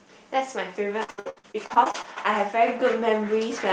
that's my favorite food because I have very good memories when